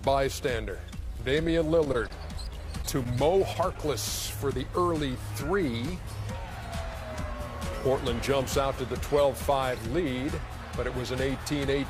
bystander, Damian Lillard to Mo Harkless for the early three. Portland jumps out to the 12-5 lead. But it was an 18-18